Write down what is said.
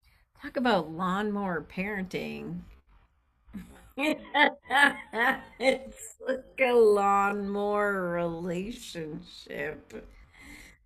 Talk about lawnmower parenting. It's like a lawnmower relationship.